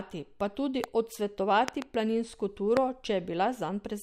pa tudi odsvetovati planinsko turo, če je bila zanj